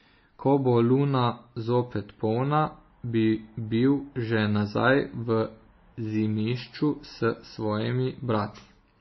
Ko bo luna zopet polna, bi bil že nazaj v Zimišču s svojimi brati.